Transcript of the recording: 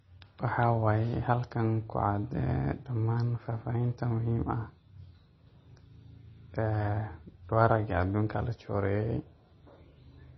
Waxaye halkan kucaad dhaman fafahinta muhim ah, ee doreeyka cadeenka Aya la chooreye